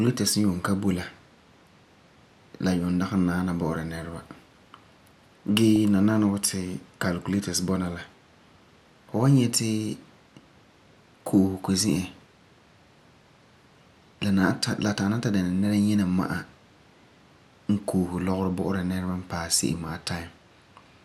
calculators n yuum ka boi la, la yuum dagi naana bo'ora nɛreba gee nananawa ti calculators bɔna la fu wan nyɛ ti koosego zi'an, la ta'am ni ta dɛna nɛreyinɛ ma'a n loose lɔgerɔ bo'ora nɛreba n paɛ seem ma'am